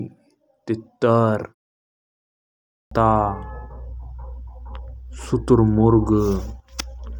तीतर, चकाता, शुतुरमुर्ग,